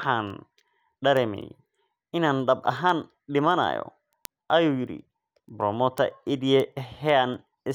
"Waxaan dareemay inaan dhab ahaan dhimanayo," ayuu yiri Promota Eddie Hearn